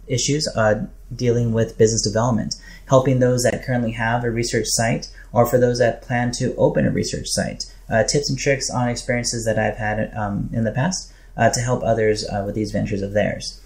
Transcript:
issues uh, dealing with business development, helping those that currently have a research site or for those that plan to open a research site. Uh, tips and tricks on experiences that I've had um, in the past uh, to help others uh, with these ventures of theirs.